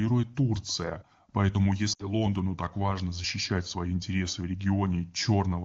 Турция, поэтому если Лондону так важно защищать свои интересы в регионе Черного